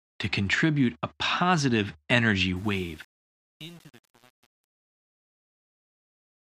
to contribute a positive energy wave into the collective energetic soup that's around us.